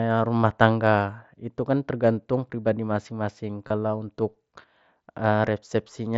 rumah tangga itu kan tergantung pribadi masing-masing kalau untuk resepsi